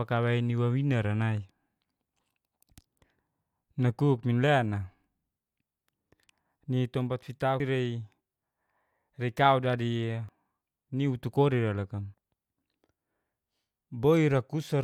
nafakawaini wawina ranai. Nakub minleana nitompat fitau kira'i rekau jadi'e niutukori'ra loka. Boira kusarsa